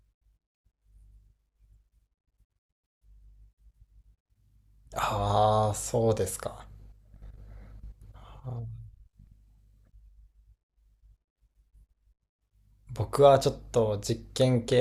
ああ、そうですか。僕はちょっと実験